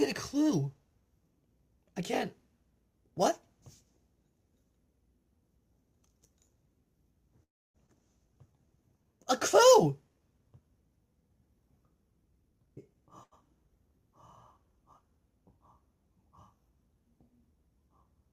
any clue. I can't. What? A clue!